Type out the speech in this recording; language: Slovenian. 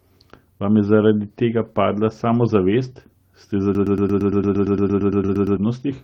Vam je zaradi tega padla samozavest, ste sposobnostih?